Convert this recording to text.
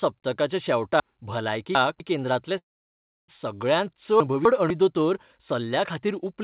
सप्तकाच्या शेवटाक भलायकी केंद्रांतले सगळ्यांत चड अणभवी दोतोर सल्ल्याखातीर